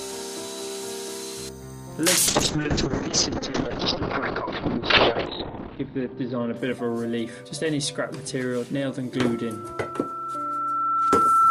The legs are just mounted with pieces of timber just to pack off from the sides. Give the design a bit of a relief. Just any scrap material nailed and glued in.